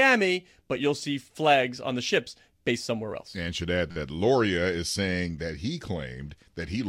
Miami, but you'll see flags on the ships based somewhere else. And should add that Loria is saying that he claimed that he